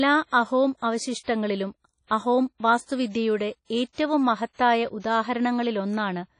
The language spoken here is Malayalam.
അഹോം അവശിഷ്ടങ്ങളിലും, അഹോം വാസ്തുവിദ്യയുടെ ഏറ്റവും മഹത്തായ ഉദാഹരണങ്ങളിലൊന്നാണ്